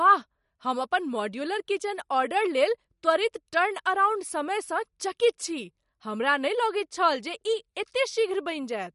वाह! हम अपन मॉड्यूलर किचन ऑर्डरलेल त्वरित टर्नअराउंड समय सँ चकित छी। हमरा नहि लगैत छल जे ई एते शीघ्र बनि जायत।